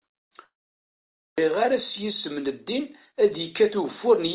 bɣiɣ ara s yisem n ddin ad d-ikkat ugeffur n